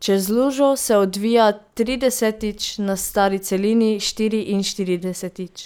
Čez lužo se odvija tridesetič, na stari celini štiriinštiridesetič.